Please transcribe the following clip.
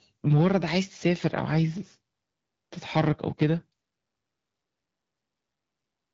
مجرد عايز تسافر او عايز تتحرك او كده